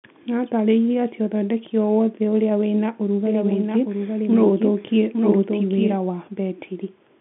Atarĩĩrĩe atĩ ũthodeki owothe ũrĩa wĩna ũrũgarĩ mũingĩ no ũthũkie ũrutĩ wĩra wa mbetiri